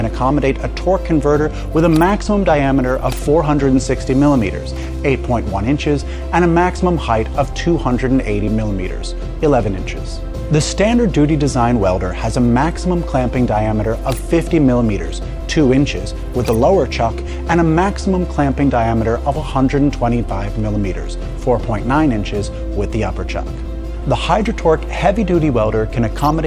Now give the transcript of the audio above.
accommodate a torque converter with a maximum diameter of 460 millimeters, 8.1 inches, and a maximum height of 280 millimeters, 11 inches. The standard duty design welder has a maximum clamping diameter of 50 millimeters, 2 inches, with a lower chuck, and a maximum clamping diameter of 125 millimeters, 4.9 inches, with the upper chuck. The Hydra-Torque heavy duty welder can accommodate